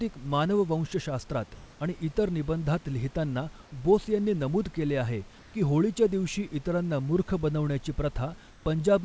मानववंशशास्त्रात आणि इतर निबंधांत लिहिताना बोस यांनी नमूद केले आहे की, होळीच्या दिवशी इतरांना मूर्ख बनवण्याची प्रथा पंजाबमध्ये